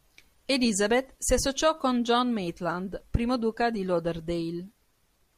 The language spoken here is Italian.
Elizabeth si associò con John Maitland, I duca di Lauderdale.